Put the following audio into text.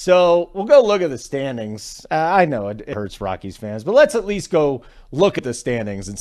So we'll go look at the standings. Uh, I know it, it, hurts Rockies fans, but let's at least go look the standings and